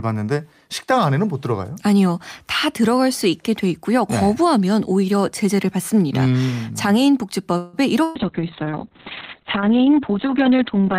봤는데 식당 안에는 못 들어가요? 아니요. 다 들어갈 수 있게 돼 있고요. 네. 거부하면 오히려 제재를 받습니다. 음. 장애인 복지법에 이렇게 적혀 있어요. 장애인 보조견을 동반한